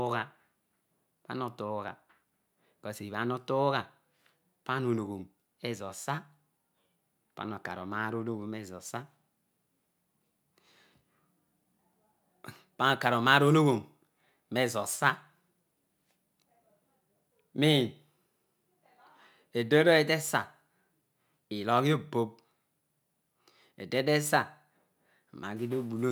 gha pa na otungha ibhana utuugha pana ologhoon ezosa pana okene onaa ologhon ezosa pana okai onaa ologhon mezosa mi edeanoy tesa iloghro babh ede tesa anaggi to bulo